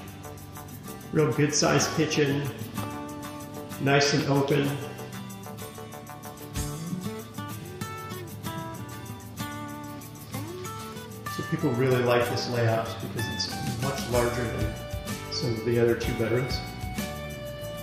Real good sized kitchen, nice and open. So people really like this layout because it's much larger than some of the other two bedrooms.